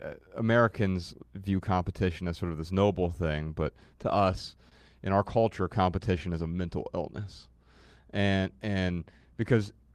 uh, Americans view competition as sort of this noble thing, but to us, in our culture, competition is a mental illness, and and because